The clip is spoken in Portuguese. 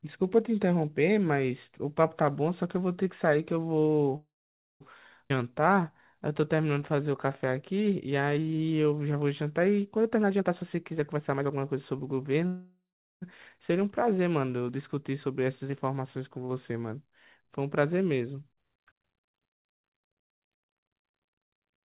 desculpa te interromper, mas o papo tá bom, só que eu vou ter que sair, que eu vou jantar. Eu tô terminando de fazer o café aqui, e aí eu já vou jantar. E quando eu terminar de jantar, se você quiser conversar mais alguma coisa sobre o governo, seria um prazer, mano, eu discutir sobre essas informações com você, mano. Foi um prazer mesmo.